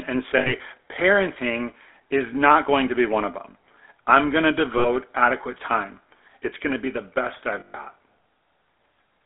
and say, parenting is not going to be one of them. I'm going to devote adequate time. It's going to be the best I've got.